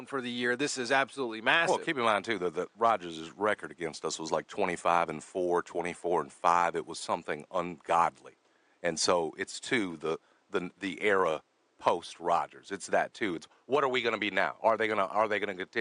for the year, this is absolutely massive. Well, keep in mind too that, that Rodgers' record against us was like 25 and four, 24 and five. It was something ungodly, and so it's too the the the era post Rodgers. It's that too. It's what are we going to be now? Are they going to are they going to continue